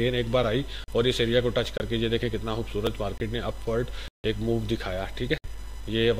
again एक बार आई और इस एरिया को टच करके ये देखें कितना खूबसूरत मार्केट ने अपवर्ड एक मूव दिखाया ठीक है ये